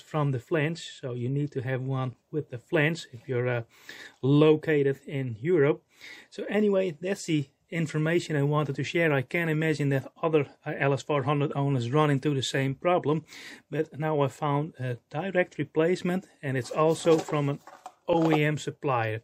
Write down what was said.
from the flange so you need to have one with the flange if you're uh, located in Europe. So anyway that's the information I wanted to share. I can imagine that other uh, LS400 owners run into the same problem, but now I found a direct replacement and it's also from an OEM supplier.